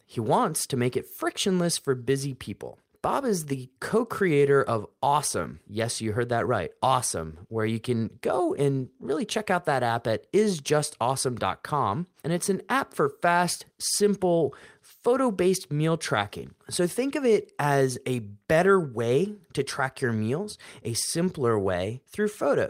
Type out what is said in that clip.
He wants to make it frictionless for busy people. Bob is the co creator of Awesome. Yes, you heard that right. Awesome, where you can go and really check out that app at isjustawesome.com. And it's an app for fast, simple, photo based meal tracking. So think of it as a better way to track your meals, a simpler way through photos,